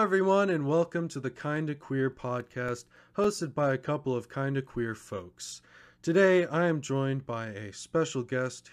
everyone, and welcome to the Kinda Queer podcast, hosted by a couple of kinda queer folks. Today, I am joined by a special guest